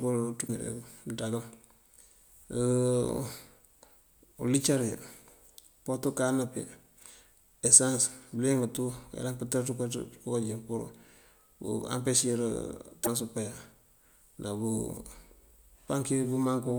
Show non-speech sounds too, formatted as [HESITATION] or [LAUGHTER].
ţënko meeţí aţaan këmbá. [HESITATION] ulíncar uwí, puweet unkáaná pí esans bëliyëng tú ayëlan pëëntër ţënko, búukajá pur ampecir tetanos bëëmpeyá. [HESITATION] ná bupanki bëmangú